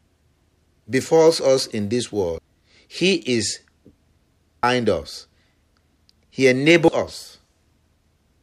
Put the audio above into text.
befalls us in this world, He is behind us. He enables us.